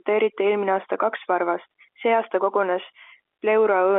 amputeeriti eelmine aasta kaks varvast, see aasta kogunes pleuraõõnde